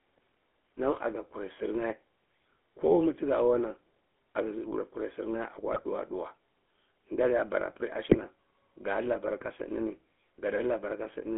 nam aga kurai sinyeh, ko mifegeh wanan aga sankurai sinyer aka duwa-duwa ndadi abaran apir asina ga labar ka sienini gada labar